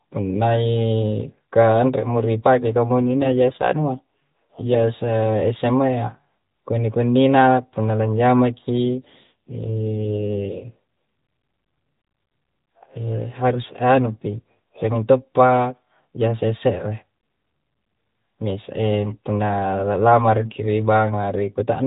punna i, ka anre mo ripake kamunnina ijaza anua, ijazaa esemmayya. Kunni-kunni na punna lanjamaki, harus anu pi, rie' mintoppa ijazah es-se're. Mis punna la lamaraki ri bangnga, rikuta'nang